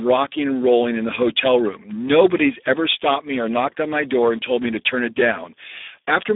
rocking and rolling in the hotel room. Nobody's ever stopped me or knocked on my door and told me to turn it down. After